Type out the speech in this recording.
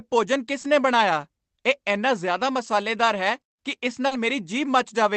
ਭੋਜਨ ਕਿਸ ਨੇ ਬਣਾਇਆ? ਇਹ ਇੰਨਾ ਜ਼ਿਆਦਾ ਮਸਾਲੇਦਾਰ ਹੈ ਕਿ ਇਸ ਨਾਲ ਮੇਰੀ ਜੀਭ ਮੱਚ